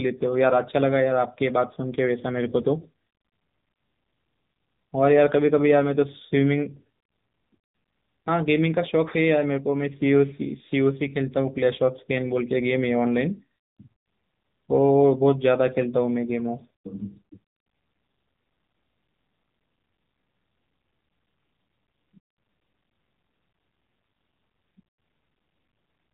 लेते हो यार अच्छा लगा यार आपके बात सुन के वैसा मेरे को तो और यार कभी कभी यार मैं तो स्विमिंग हाँ गेमिंग का शौक है यार मेरे को मैं सीओसी सीओसी खेलता हूँ क्लैश ऑफ स्कैन बोल के गेम है ऑनलाइन वो बहुत ज्यादा खेलता हूँ मैं गेमों